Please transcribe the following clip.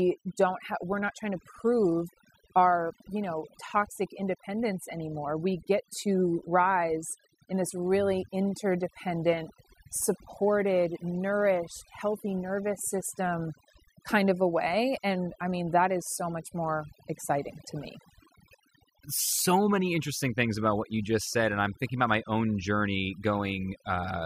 don't have, we're not trying to prove our, you know, toxic independence anymore. We get to rise in this really mm-hmm. interdependent, supported, nourished, healthy nervous system kind of a way. And I mean, that is so much more exciting to me so many interesting things about what you just said and i'm thinking about my own journey going uh,